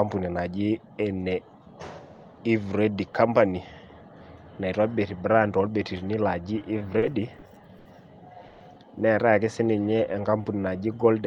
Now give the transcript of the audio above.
enkampuni naji ene eveready company naitobir braand olbetirini laaji eveready, neatae sii ake ninye enkampuni naji golden